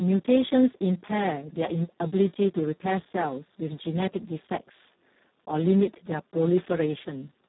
mutations impair their ability to repair cells with genetic defects or limit their proliferation